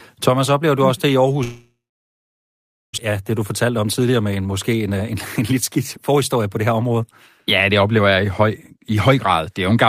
Thomas, oplever du også det i Aarhus, ja, det, du fortalte om tidligere med en måske en, øh, en, en lidt skidt forhistorie på det her område? Ja, det oplever jeg i høj, i høj grad. Det er jo en